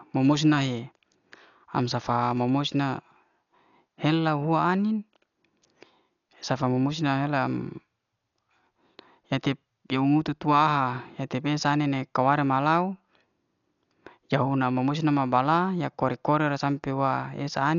mu- mus nae, am safa mu- musna hela huan anin safa mu'musna he'lam ya tip mumu tu waha, ko ae ne mara'ho ya hona, mu- musna ma bala ya kore kore ra sampe esa